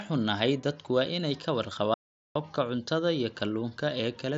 xunnahay, dadku waa inay ka warqabaan hababka cuntada iyo kalluunka ee kala